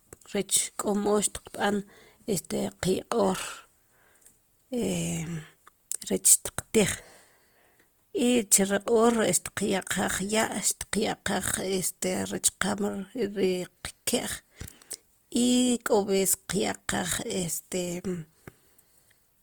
rech komo qb'an este qi q'or rech tqtij i chi ri q'or xyaqaj ya xyaqaj este rech ri qke'j i koves tyaqaj este